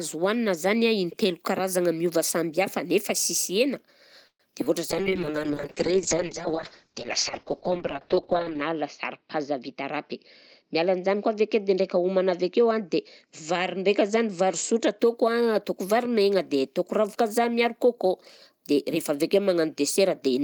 azo hanina zany a intelo karazana miova samby hafa nefa sisy hena dia ohatra zany hoe magnano entrée zany zaho a dia lasary kaokaombra ataoko a na lasary paza vita rapy, miala an'jany koa avy akeo dia ndraika homana avy akeo a dia vary ndraika zany vary sotra ataoko a, ataoko vary maigna dia ataoko ravin-kazaha miharo coco, dia rehefa avy akeo magnano desera dia